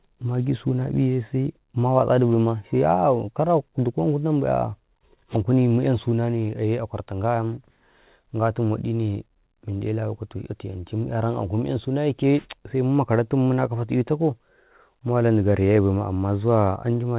ma gi suna beh yee ma watsa di bay ma, sai yawa kara, du ku nan bay an kunu mu yan suna ne a kwarr ta ga yan, ga tun wadi ne men dau eh lawu kau, toh eh ta an cai mu yaram, an kuni mu yen sunah yankee sai mu makara tum, na ka fati eh ta kau, mu walariyye bay ma, amman zuwa anjima